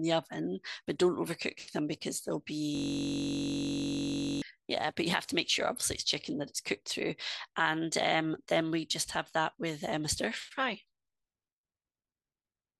the oven, but don't overcook them because they'll be Yeah, but you have to make sure, obviously, it's chicken that it's cooked through. And um, then we just have that with um, a stir fry,